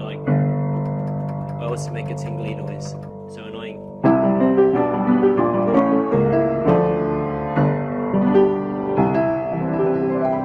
like, I also make a tingly noise. So annoying.